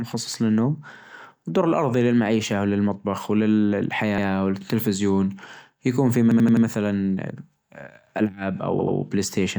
كانوا يعيشون? كيف كانت حياتهم? كيف كان يومهم? ايش النشاطات اللي كانوا بيسوونها? كيف كان تواصلهم مع العالم? كيف كانت بناياتهم? كيف كانت الفنون وقتها فانا الصراحة